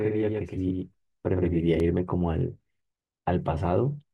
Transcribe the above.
creería que sí preferiría irme como al, al pasado